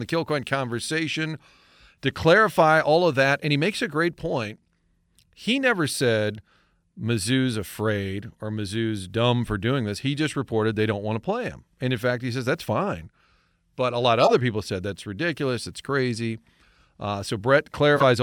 the Kilcoyne conversation to clarify all of that, and he makes a great point. He never said Mizzou's afraid or Mizzou's dumb for doing this. He just reported they don't want to play him. And in fact, he says that's fine. But a lot of other people said that's ridiculous, it's crazy. Uh, so Brett clarifies